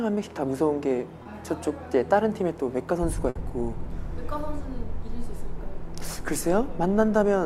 한 명씩 다 무서운 게 저쪽 이제 다른 팀에 또 외과 선수가 있고 외과 선수는 이길 수 있을까요? 글쎄요 만난다면